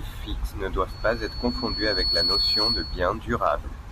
fixes ne doivent pas être confondus avec la notion de bien durable.